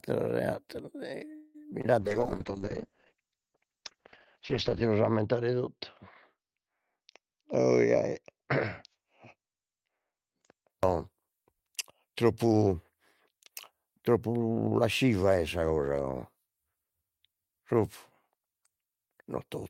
atteros e atteros, e bind'at de contos de si est a ti los ammentare totu, oi ai troppu troppu lascivia est sa cosa oe troppu no totu